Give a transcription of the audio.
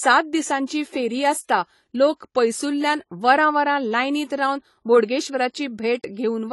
सात दिसांची फेरी आसता लोक पयसुल्ल्यान वरां वरां लायनींत रावन बोडगेश्वराची भेट घेवन